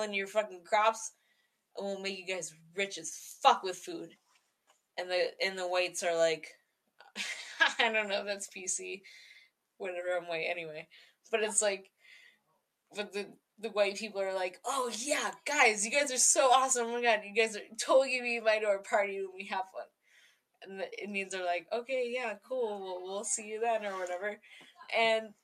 in your fucking crops, and we'll make you guys rich as fuck with food. And the and the whites are like, I don't know, that's PC, whatever. I'm white anyway, but it's like, but the the white people are like, oh yeah, guys, you guys are so awesome. Oh my god, you guys are totally be invited to our party when we have one. And the Indians are like, okay, yeah, cool, we'll, we'll see you then or whatever. And